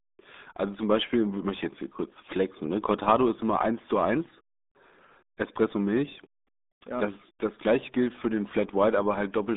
Also zum Beispiel, möchte ich jetzt hier kurz flexen, ne? Cortado ist immer 1 zu 1, Espresso Milch. Ja. Das, das gleiche gilt für den Flat White, aber halt doppelte